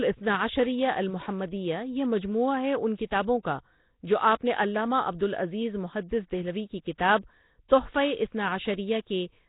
الإثنا عشريۃ المحمديۃ، یہ مجموعہ ہے ان کتابوں کا جو آپ نے علامہ عبد العزیز محدث دہلوی کی کتاب تحفۂ اثنا عشریہ کے